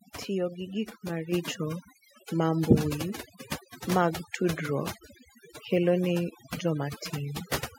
Tiyo gi gik maricho ma mbui mag tudruok kelo ne joma tin.